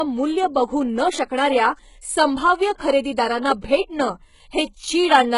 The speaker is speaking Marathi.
मूल्य बघू न शकणाऱ्या संभाव्य खरेदीदारांना भेटणं हे चीड आणणारं